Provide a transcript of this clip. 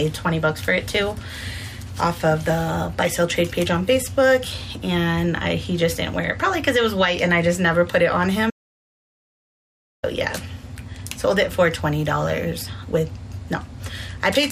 20 bucks for it too off of the buy sell trade page on Facebook and I, he just didn't wear it probably because it was white and I just never put it on him yeah sold it for $20 with no. I paid